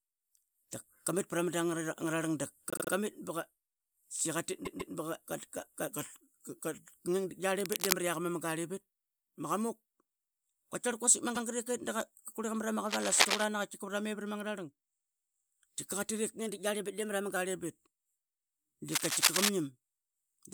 dap kamtt prama dang angrarlang kait kaqarl quasik magat ip katit duqurli qaruqarla mrama qavalas tuqura naqtkiqa prama varam angararlang. Tkiqa qatit ika ngeeng dait darlibit prama munga rlibit